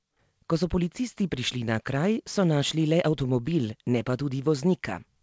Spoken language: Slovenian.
Ko so policisti prišli na kraj, so našli le avtomobil, ne pa tudi voznika.